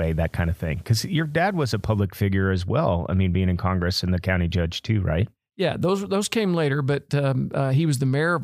way, that kind of thing? Because your dad was a public figure as well. I mean, being in Congress and the county judge too, right? Yeah, those those came later, but um, uh, he was the mayor of